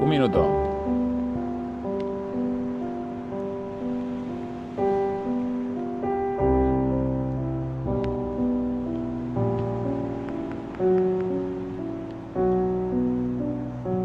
Un minuto.